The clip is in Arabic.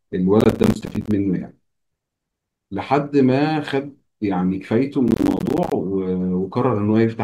الولد ده مستفيد منه يعني لحد ما خد يعني كفايته من الموضوع و- وقرر إن هو يفتح